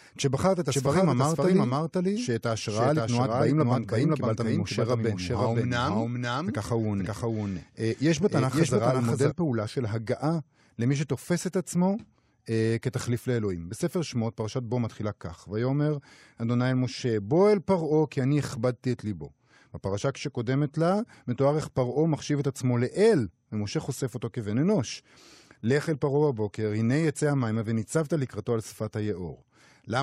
כשבחרת את הספרים אמרת לי שאת ההשראה לתנועת באים לבנקאים קיבלת ממשה רבנו. האומנם? וככה הוא עונה. אה, יש בתנ"ך חזרה על מודל פעולה של הגעה למי שתופס את עצמו אה, כתחליף לאלוהים. בספר שמות, פרשת בו מתחילה כך: ויאמר אדוני אל משה, בוא אל פרעה, כי אני הכבדתי את ליבו. בפרשה שקודמת לה, מתואר איך פרעה מחשיב את עצמו לאל, ומשה חושף אותו כבן אנוש. לך אל פרעה בבוקר, הנה יצא המימה וניצבת לקראתו על שפת היאור. למה